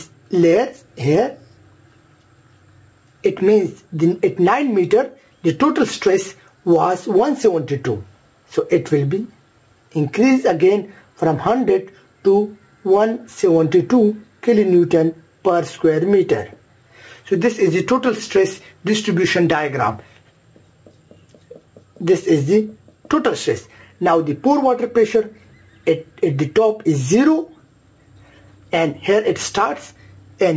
layer here it means the, at 9 meter, the total stress was 172. So it will be increased again from 100 to 172 kilonewton per square meter. So this is the total stress distribution diagram. This is the total stress. Now the pore water pressure at, at the top is zero and here it starts and